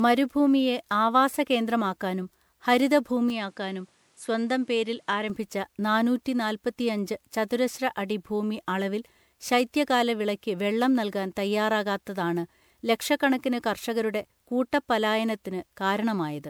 മരുഭൂമിയെ ആവാസ കേന്ദ്രമാക്കാനും ഹരിത ഭൂമിയാക്കാനും സ്വന്തം പേരിൽ ആരംഭിച്ച നാനൂറ്റി നാൽപ്പത്തിയഞ്ച് ചതുരശ്ര അടി ഭൂമി അളവിൽ ശൈത്യകാല വിളയ്ക്ക് വെള്ളം നൽകാൻ തയ്യാറാകാത്തതാണ് ലക്ഷക്കണക്കിനു കർഷകരുടെ കൂട്ടപ്പലായനത്തിനു കാരണമായത്